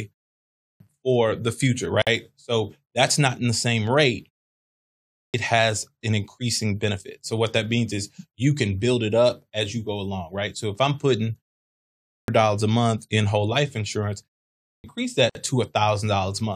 for the future, right? So that's not in the same rate, it has an increasing benefit. So what that means is you can build it up as you go along, right? So if I'm putting $300 a month in whole life insurance, increase that to $1,000 a month,